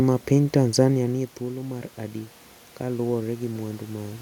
piny Tanzania nie thuolo mar adi kaluwore gi mwandu ma